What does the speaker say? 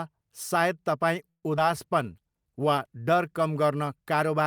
सायद तपाईँ उदासपन वा डर कम गर्न कारोबार